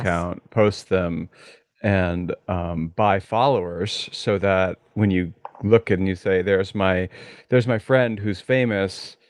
account, post them, and um, buy followers so that when you look and you say, "There's my, there's my friend who's famous,"